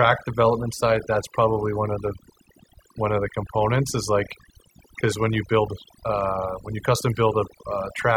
track development side, that's probably one of the one of the components is like because when you build uh, when you custom build a, a, track